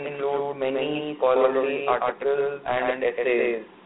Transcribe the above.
include many scholarly articles and essays.